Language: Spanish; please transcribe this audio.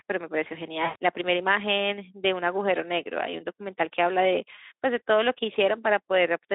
pero me pareció genial, la primera imagen de un agujero negro. Hay un documental que habla de, pues, de todo lo que hicieron para poder obtener